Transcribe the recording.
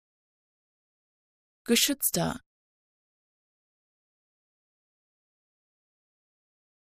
geschützter